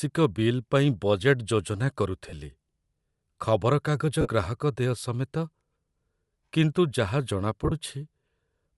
ମାସିକ ବିଲ୍ ପାଇଁ ବଜେଟ୍‌‌‌ ଯୋଜନା କରୁଥିଲି, ଖବରକାଗଜ ଗ୍ରାହକଦେୟ ସମେତ, କିନ୍ତୁ ଯାହା ଜଣାପଡ଼ୁଛି,